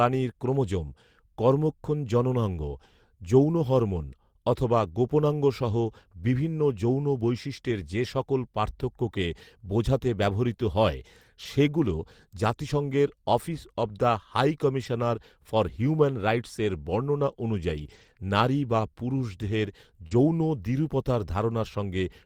প্রাণীর ক্রোমোজোম, কর্মক্ষম জননাঙ্গ, যৌন হরমোন অথবা গোপনাঙ্গসহ বিভিন্ন যৌন বৈশিষ্ট্যের সে সকল পার্থক্যকে বোঝাতে ব্যবহৃত হয়, সেগুলো জাতিসংঘের "office of the high commissioner for human rights" এর বর্ণনা অনুযায়ী "নারী বা পুরুষ দেহের যৌন দ্বিরূপতার ধারণার সঙ্গে